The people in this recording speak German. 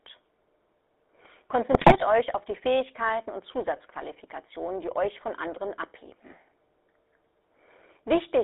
habt. Konzentriert euch auf die Fähigkeiten und Zusatzqualifikationen, die euch von anderen abheben. Wichtig